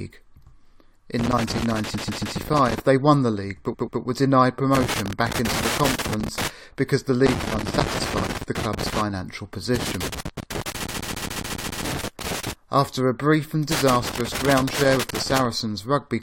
League. In 1995, they won the league but were denied promotion back into the conference because the league were unsatisfied with the club's financial position. After a brief and disastrous ground share with the Saracens Rugby